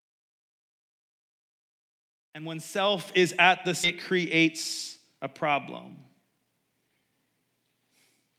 and when self is at the it creates a problem.